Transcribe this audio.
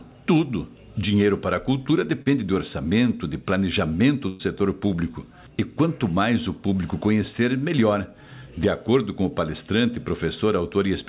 Tudo. Dinheiro para a cultura depende de orçamento, de planejamento do setor público. E quanto mais o público conhecer, melhor. De acordo com o palestrante, professor, autor e